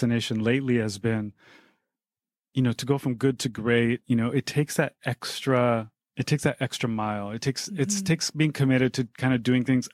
fascination lately has been you know to go from good to great you know it takes that extra it takes that extra mile it takes mm-hmm. it takes being committed to kind of doing things